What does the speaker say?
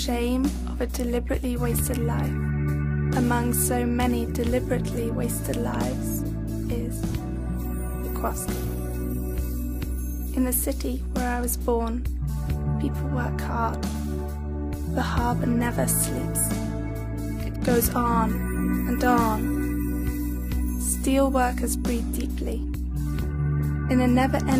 shame of a deliberately wasted life among so many deliberately wasted lives is the costly. In the city where I was born, people work hard. The harbour never sleeps. It goes on and on. Steel workers breathe deeply. In a never-ending